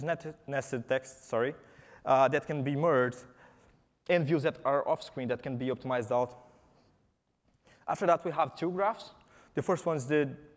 nested text, sorry, uh, that can be merged and views that are off screen that can be optimized out. After that, we have two graphs. The first one is the